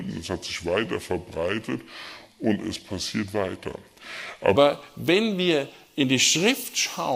und es hat sich weiter verbreitet und es passiert weiter. Aber wenn wir in die Schrift schauen,